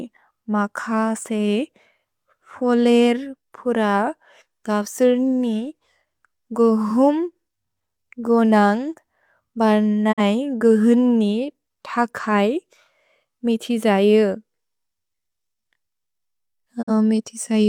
म खसेइ फोलेर् पुर गप्सिर्नि गुहुम्, गुहुनन्ग् बर्नै गुहुन्नि थकै मिति जयु। औमेति जयु